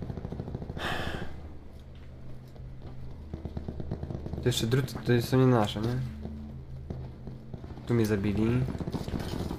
To jeszcze druty to są nie nasze, nie? Tu mnie zabili. Nie